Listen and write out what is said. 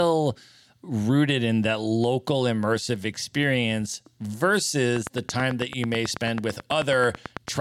rooted in that local immersive experience versus the time that you may spend with other